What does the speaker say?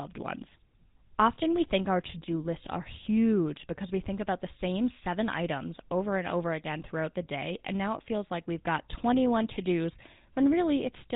loved ones. Often we think our to do lists are huge because we think about the same seven items over and over again throughout the day, and now it feels like we've got 21 to dos when really it's still